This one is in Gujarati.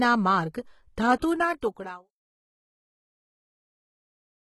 માર્ગ ધાતુના ટુકડાઓથી ટુકડાઓ ઢંકાઈ ગયા હતા.